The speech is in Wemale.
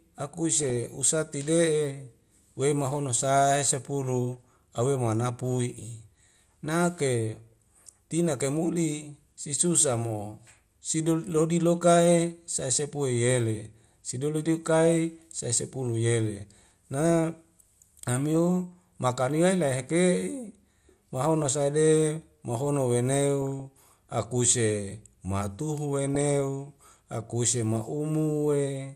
akuise usatide'e wei mahono sae sepulu aweimamana pui'i nake tina kaimuli si susa mo sidol lodi loka e sae sepue yele sidoledipkai sae sepulu yele na amiu maka mian leheke'i mohauna sade mohono weneu akuse mahutuhu weneu akuse ma'umu e